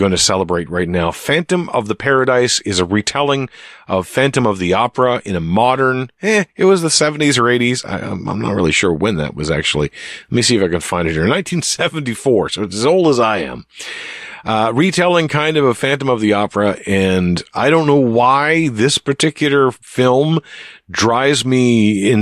going to celebrate right now. Phantom of the Paradise is a retelling of Phantom of the Opera in a modern, eh, it was the 70s or 80s. I, am not really sure when that was actually. Let me see if I can find it here. 1974, so it's as old as I am uh, retelling kind of a Phantom of the Opera. And I don't know why this particular film drives me